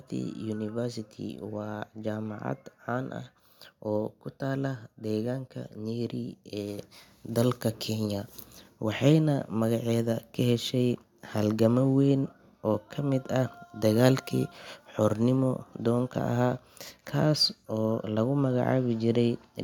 Kimathi University waa jaamacad caan ah oo ku taalla deegaanka Nyeri ee dalka Kenya, waxayna magaceeda ka heshay halgamaa weyn oo ka mid ahaa dagaalkii xornimo-doonka ahaa, kaas oo lagu magacaabi jiray